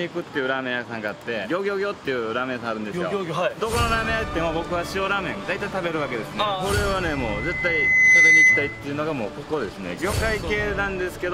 行くっていうラーメン屋さんがあってギョギョギョっていうラーメン屋さんあるんですよギョギョギョ、はい、どこのラーメン屋行っても僕は塩ラーメン大体食べるわけですねこれはねもう絶対食べに行きたいっていうのがもうここですね魚介系なんですけ